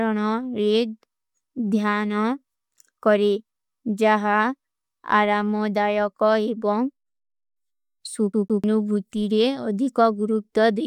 ରେଦ ଧ୍ଯାନ କରେ, ଜହା ଆରାମୋ ଦାଯକ ଏବନ୍ଗ ସୁଖାନୁ ଭୂତିରେ ଅଧିକା ଗୁରୂପ୍ତ